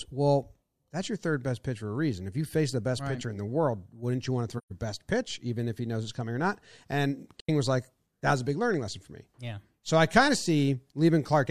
Well, that's your third best pitch for a reason. If you face the best right. pitcher in the world, wouldn't you want to throw best pitch, even if he knows it's coming or not? And King was like, That was a big learning lesson for me. Yeah. So I kind of see leaving Clarke